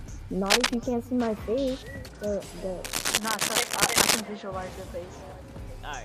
Not if you can't see my face. No, Nah, trust, I, I can visualize your face. Alright,